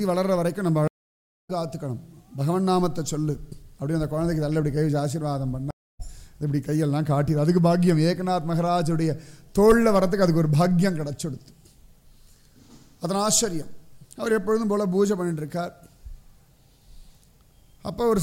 வளர்கிற வரைக்கும் நம்ம பாதுகாத்துக்கணும் பகவன் நாமத்தை சொல்லு அப்படி அந்த குழந்தைக்கு நல்ல இப்படி கை ஆசீர்வாதம் பண்ணார் இப்படி கையெல்லாம் காட்டி அதுக்கு பாக்கியம் ஏகநாத் மகராஜுடைய தோளில் வரத்துக்கு அதுக்கு ஒரு பாக்கியம் கிடச்சுடுத்து அதன் ஆச்சரியம் அவர் எப்பொழுதும் போல் பூஜை பண்ணிட்டுருக்கார் அப்போ ஒரு